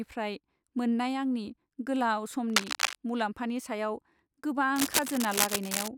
मोननाय आंनि गोलाव समनि मुलाम्फानि सायाव गोबां खाजोना लागायनायाव